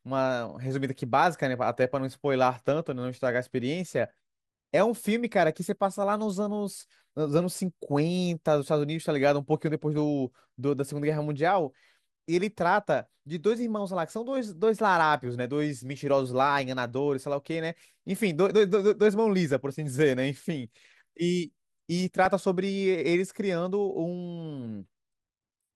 uma resumida aqui básica, né, até pra não spoiler tanto, né, não estragar a experiência. É um filme, cara, que você passa lá nos anos, nos anos 50 dos Estados Unidos, tá ligado? Um pouquinho depois do, do- da Segunda Guerra Mundial. E ele trata de dois irmãos lá, que são dois, dois larápios, né? Dois mentirosos lá, enganadores, sei lá o quê, né? Enfim, do, do, do- dois mão lisa, por assim dizer, né? Enfim. E, e trata sobre eles criando um